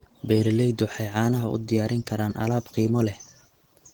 Beeraleydu waxay caanaha u diyaarin karaan alaab qiimo leh.